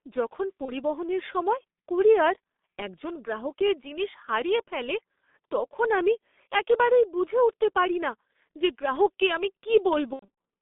যখন পরিবহনের সময় ক্যুরিয়র একজন গ্রাহকের জিনিস হারিয়ে ফেলে, তখন আমি একেবারেই বুঝে উঠতে পারি না যে গ্রাহককে আমি কী বলব।